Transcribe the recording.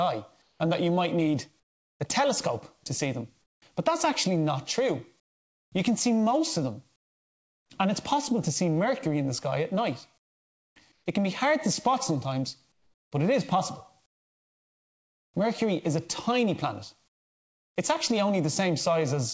eye and that you might need a telescope to see them. But that's actually not true. You can see most of them. And it's possible to see Mercury in the sky at night. It can be hard to spot sometimes, but it is possible. Mercury is a tiny planet. It's actually only the same size as